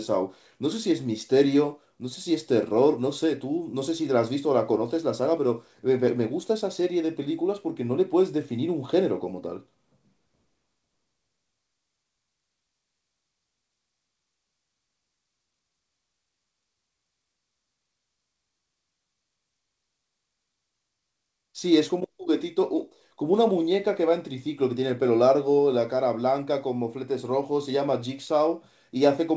Saw. No sé si es misterio, no sé si es terror, no sé, tú, no sé si la has visto o la conoces la saga, pero me, me- me gusta esa serie de películas porque no le puedes definir un género como tal. Sí, es como un juguetito, u- como una muñeca que va en triciclo, que tiene el pelo largo, la cara blanca, con mofletes rojos, se llama Jigsaw y hace